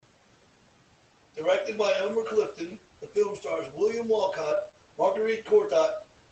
Directed by Elmer Clifton, the film stars William Walcott, Marguerite Courtot,